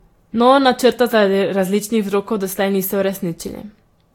No, načrta zaradi različnih vzrokov doslej niso uresničili.